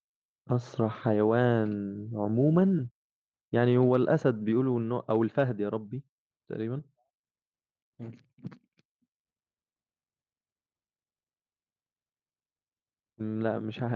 أسرع حيوان عموما يعني هو الأسد بيقولوا إنه أو الفهد يا ربي تقريبا مم. م، لا مش